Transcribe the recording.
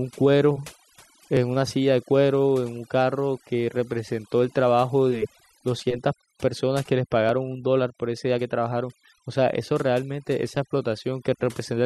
un cuero en una silla de cuero, en un carro que representó el trabajo de 200 personas que les pagaron un dólar por ese día que trabajaron. O sea, eso realmente, esa explotación que representa